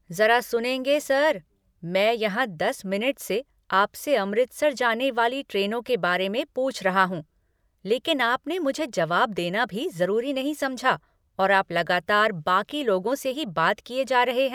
जरा सुनेंगे सर! मैं यहाँ दस मिनट से आपसे अमृतसर जाने वाली ट्रेनों के बारे में पूछ रहा हूँ, लेकिन आपने मुझे जवाब देना भी ज़रूरी नहीं समझा और आप लगातार बाकी लोगों से ही बात किए जा रहे